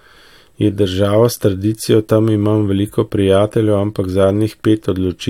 Je država s tradicijo, tam imam veliko prijateljev, ampak zadnjih pet odločitev